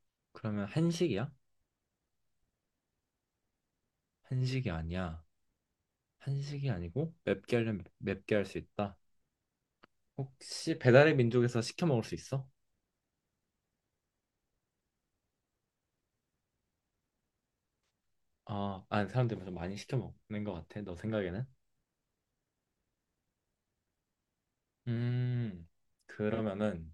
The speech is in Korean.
그러면 한식이야? 한식이 아니야. 한식이 아니고 맵게 하려면 맵게 할 수 있다. 혹시 배달의 민족에서 시켜 먹을 수 있어? 아, 아, 사람들이 좀 많이 시켜 먹는 것 같아. 너 생각에는? 음, 그러면은